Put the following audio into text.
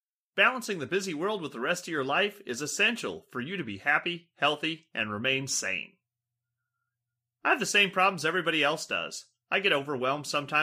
Balancing the busy world with the rest of your life is essential for you to be happy, healthy, and remain sane. I have the same problems everybody else does. I get overwhelmed sometimes